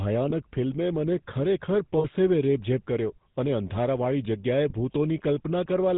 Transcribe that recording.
ભયાનક ફિલ્મે મને ખરેખર પરસેવે રેબઝેબ કર્યો અને અંધારાવાળી જગ્યાએ ભૂતોની કલ્પના કરવા